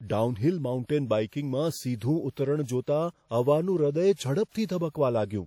Downhill mountain બાઇકિંગમાં સીધું ઉતરણ જોતાં અવાનું હૃદય ઝડપથી ધબકવા લાગ્યું.